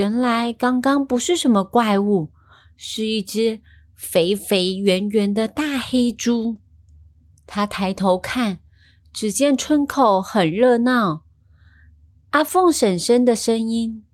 原来刚刚不是什么怪物，是一只肥肥圆圆的大黑猪。他抬头看，只见村口很热闹，阿凤婶婶的声音